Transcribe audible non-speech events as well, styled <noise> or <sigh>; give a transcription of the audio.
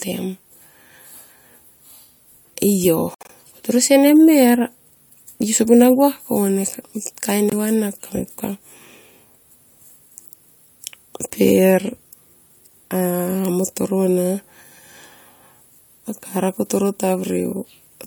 yo. Toro senemer yo sopu na gua kone kain neva ana kamepka per <hesitation> amo toro na. A parape toro ta rviou,